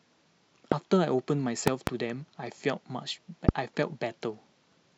after I opened myself to them I felt much bad I felt better